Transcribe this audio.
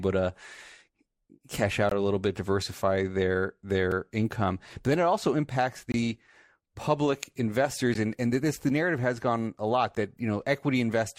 able to cash out a little bit, diversify their their income. But then it also impacts the public investors and, and this the narrative has gone a lot that you know equity investors